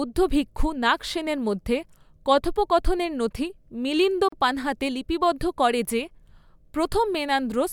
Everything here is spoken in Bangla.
বৌদ্ধ ভিক্ষু নাগসেনের মধ্যে কথোপকথনের নথি মিলিন্দ পঞ্হতে লিপিবদ্ধ করে যে, প্রথম মেনান্দ্রোস